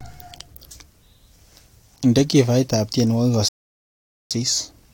Inde kifait ab tyenwokik kosis.